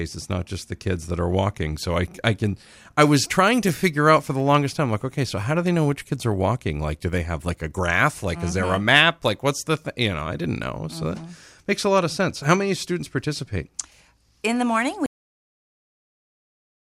case it's not just the kids that are walking so i i can i was trying to figure out for the longest time like okay so how do they know which kids are walking like do they have like a graph like mm-hmm. is there a mm-hmm. map like what's the th-? you know i didn't know so mm-hmm. that makes a lot of sense how many students participate in the morning we